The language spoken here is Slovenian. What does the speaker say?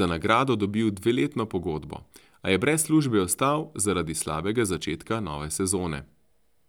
za nagrado dobil dveletno pogodbo, a je brez službe ostal zaradi slabega začetka nove sezone.